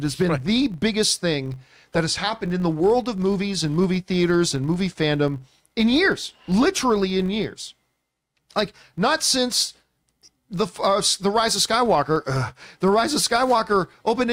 has been right. the biggest thing that has happened in the world of movies and movie theaters and movie fandom in years, literally in years. Like not since the uh, the Rise of Skywalker, uh, the Rise of Skywalker opened